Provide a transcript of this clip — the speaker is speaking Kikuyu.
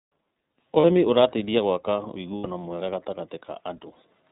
ũrĩmi ũrateithia gwakaũiguano mwega gatagatĩ ka andũ.